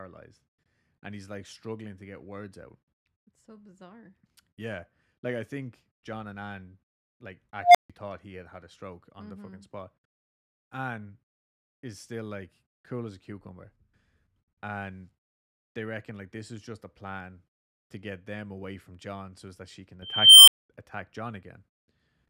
paralyzed and he's like struggling to get words out. It's so bizarre. Yeah, like I think John and Anne like thought he had had a stroke on mm-hmm. the fucking mm-hmm. spot. Anne is still like cool as a cucumber, and they reckon like this is just a plan to get them away from John so as that she can attack John again.